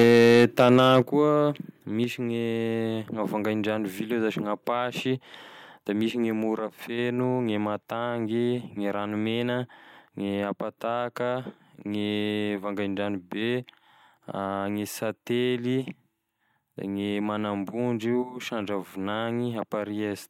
tagna koa, misy gne à Vangaindrano ville io zashy, gn'Ampasy, da misy gne Morafeno, gne Mahatangy, gne Ranomena gne Ampatàka, gne Vangaindrano be gne Siantely, da gne Magnambondro, Sandravinany, Amparihy Est.,